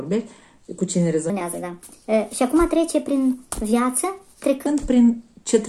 vorbești, cu cine rezonează, da. E, și acum trece prin viață, trecând prin ce